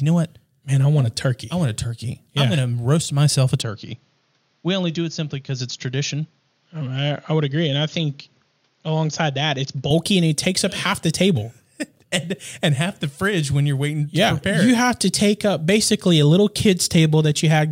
you know what? Man, I want a turkey. I want a turkey. Yeah. I'm going to roast myself a turkey. We only do it simply because it's tradition. I, I would agree. And I think alongside that, it's bulky and it takes up half the table. and, and half the fridge when you're waiting yeah, to prepare. You have to take up basically a little kid's table that you had